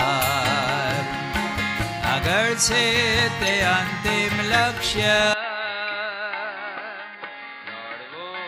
સંસાર આગળ છે તે અંતિમ લક્ષ્ય દોડવો